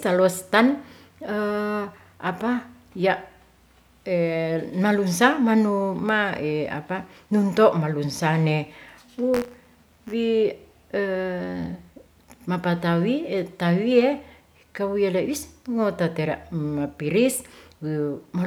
talostan iya' malunsang nunto malunsang ne wo wi mapatawi tawie, kawielewis ngototera' mapiris